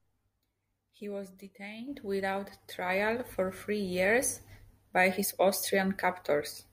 He was detained without trial for three years by his Austrian captors.